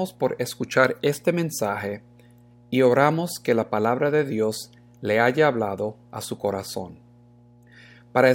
por escuchar este mensaje y oramos que la palabra de Dios le haya hablado a su corazón. Para